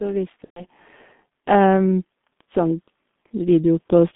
viste sånn video på